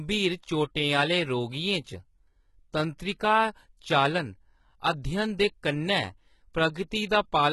गंभीर चोटें आह्‌‌‌ले रोगियें च, तंत्रिका चालन अध्ययन दे कन्नै प्रगति दा पालन